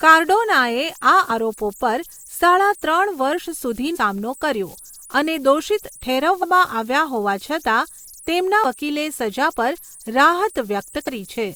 કાર્ડોનાએ આ આરોપો પર સાડા ત્રણ વર્ષ સુધીની સામનો કર્યો અને દોષિત ઠેરવવામાં આવ્યા હોવા છતાં, તેમના વકીલે સજા પર રાહત વ્યક્ત કરી છે.